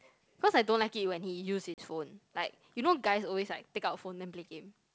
cause I don't like it when he use his phone like you know guys always like take out phone then play game